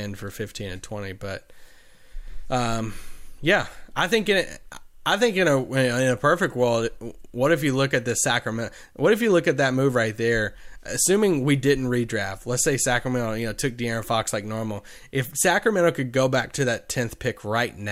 for 15 and 20, but um, yeah, I think in a, I think in a in a perfect world, what if you look at the Sacramento? What if you look at that move right there? assuming we didn't redraft, let's say Sacramento, you know, took De'Aaron Fox like normal. If Sacramento could go back to that tenth pick right